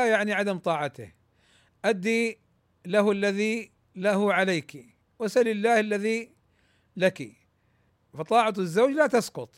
يعني عدم طاعته ادي له الذي له عليك وسل الله الذي لك فطاعة الزوج لا تسقط